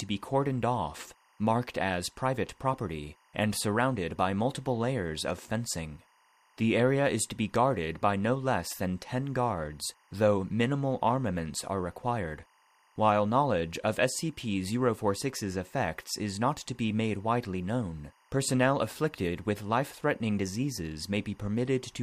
be cordoned off, marked as private property, and surrounded by multiple layers of fencing. The area is to be guarded by no less than 10 guards, though minimal armaments are required, while knowledge of SCP 046's effects is not to be made widely known, personnel afflicted with life threatening diseases may be permitted to